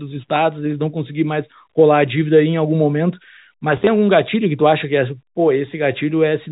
dos estados, eles não conseguir mais rolar a dívida em algum momento, mas tem algum gatilho que tu acha que é, pô, esse gatilho é